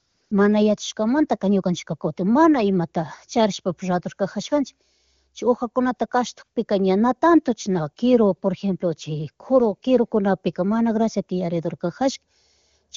mana yachashkamanta ñukanchika kuntin mana imata chayrishpapish rador kajashkanchik chay hojakunata kashtukpika ña na tanto chishna, quiru por ejemplo chay kuru, quirukunapika mana gracia tiaridur kajashka.